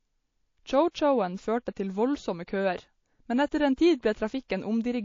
Chow-chowen førte til voldsomme køer , men etter en tid ble trafikken omdirigert